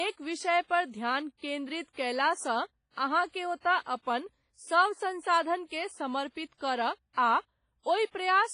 एक विषय पर ध्यान केन्द्रित कयलासँ अहाँकेँ ओतय अपन सभ संसाधनकेँ समर्पित करय आ ओहि प्रयासमे